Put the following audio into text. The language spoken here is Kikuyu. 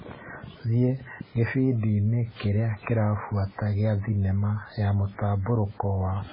Thiĩ gĩbindi-inĩ kĩrĩa kĩrabuata gĩa thinema ya mũtambũrũko wa